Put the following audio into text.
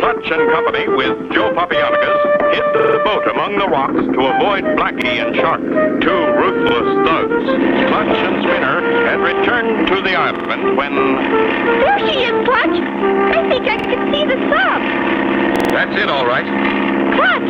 Clutch and Company with Joe Papianicus hid the boat among the rocks to avoid Blackie and Shark, two ruthless thugs. Clutch and Spinner had returned to the island when... There she is, Clutch! I think I can see the sub! That's it, all right. Clutch!